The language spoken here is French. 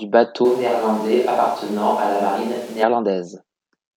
du bateau néerlandais appartenant à la marine néerlandaise.